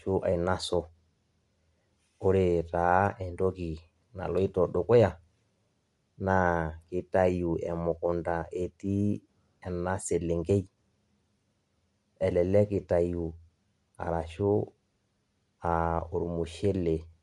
ainasu. Ore taa entoki naloito dukuya, naa kitayu emukunda etii ena selenkei, elelek itayu arashu ah ormushele